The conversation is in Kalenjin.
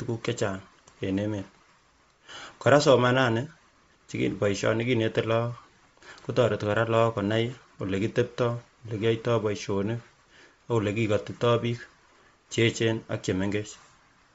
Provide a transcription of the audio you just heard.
tukuk chechang eng emet kora somanani boisyoni kinete look kotoreti kora look konai olekitebtoi, olekiyoitoo boisionik ak olekikotitoo biik cheechen ak chemengech